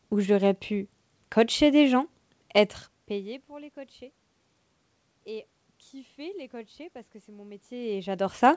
où j'aurais pu coacher des gens, être payé pour les coacher et kiffer les coacher parce que c'est mon métier et j'adore ça.